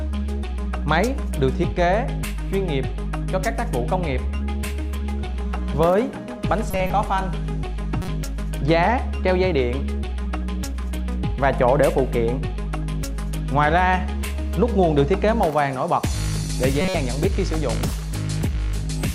Máy được thiết kế chuyên nghiệp cho các tác vụ công nghiệp. Với bánh xe có phanh, giá treo dây điện và chỗ để phụ kiện. Ngoài ra, nút nguồn được thiết kế màu vàng nổi bật để dễ dàng nhận biết khi sử dụng.